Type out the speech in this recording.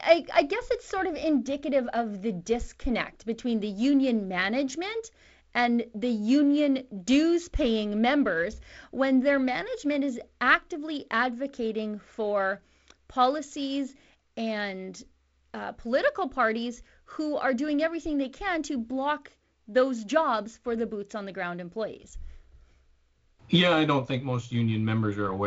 I, I, I guess it's sort of indicative of the disconnect between the union management and the union dues paying members when their management is actively advocating for policies and uh, political parties who are doing everything they can to block those jobs for the boots on the ground employees. Yeah, I don't think most union members are aware